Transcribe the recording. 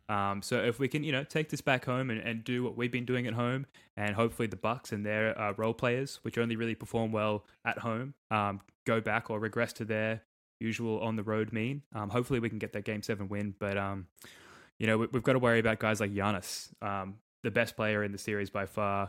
Um, so if we can, you know, take this back home and, and do what we've been doing at home, and hopefully the Bucks and their uh, role players, which only really perform well at home, um, go back or regress to their usual on the road mean. Um, hopefully, we can get that game seven win, but um, you know we, have got to worry about guys like Giannis, um, the best player in the series by far.